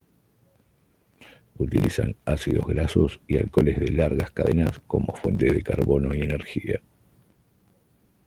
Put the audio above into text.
Utilizan ácidos grasos y alcoholes de largas cadenas como fuentes de carbono y energía.